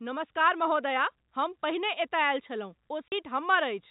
नमस्कार महोदया, हम पहिने एतय आयल छलहुँ। ओ सीट हमर अछि।